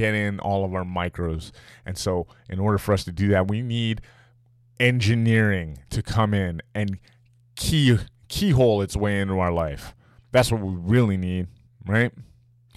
in all of our micros. And so, in order for us to do that, we need engineering to come in and key keyhole its way into our life. That's what we really need, right?